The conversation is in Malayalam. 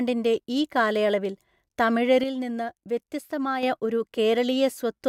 ഈ കാലയളവിൽ തമിഴരിൽ നിന്ന് വ്യത്യസ്തമായ ഒരു കേരളീയസ്വത്വം